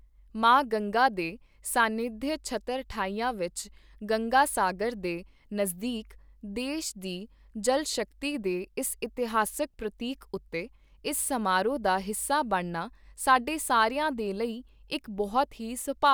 ਮਾਂ ਗੰਗਾ ਦੇ ਸਾਨਿਧਯ ਛਤਰਠਾਇਆ ਵਿੱਚ, ਗੰਗਾਸਾਗਰ ਦੇ ਨਜ਼ਦੀਕ, ਦੇਸ਼ ਦੀ ਜਲਸ਼ਕਤੀ ਦੇ ਇਸ ਇਤਿਹਾਸਿਕ ਪ੍ਰਤੀਕ ਉੱਤੇ, ਇਸ ਸਮਾਰੋਹ ਦਾ ਹਿੱਸਾ ਬਣਨਾ ਸਾਡੇ ਸਾਰਿਆਂ ਦੇ ਲਈ ਇੱਕ ਬਹੁਤ ਹੀ ਸੁਭਾਗ